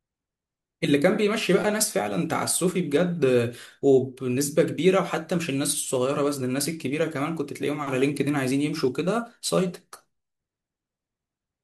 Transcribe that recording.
اللي كان بيمشي بقى ناس فعلا تعسفي بجد وبنسبة كبيرة وحتى مش الناس الصغيرة بس ده الناس الكبيرة كمان كنت تلاقيهم على لينكدين عايزين يمشوا كده سايت